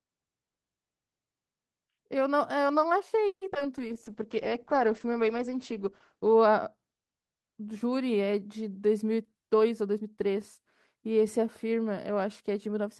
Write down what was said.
Eu não, eu não achei tanto isso, porque é claro, o filme é bem mais antigo. O a, Júri é de 2002 ou 2003 e três, e esse Afirma, eu acho que é de mil novecentos